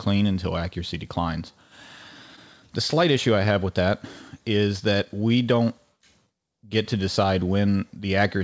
clean until accuracy declines. The slight issue I have with that is that we don't get to decide when the accuracy